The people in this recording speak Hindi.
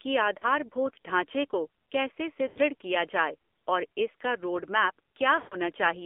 कि आधारभूत ढांचे को कैसे सुदृढ़ किया जाए और इसका रोड मैप क्या होना चाहिए।